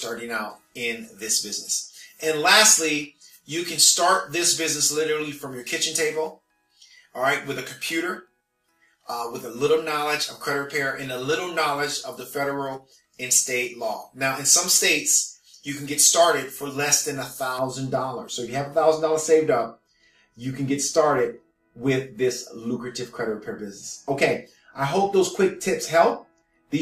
starting out in this business. And lastly, you can start this business literally from your kitchen table, all right, with a computer uh, with a little knowledge of credit repair and a little knowledge of the federal and state law. Now, in some states, you can get started for less than a thousand dollars. So if you have a thousand dollars saved up, you can get started with this lucrative credit repair business. Okay, I hope those quick tips help. These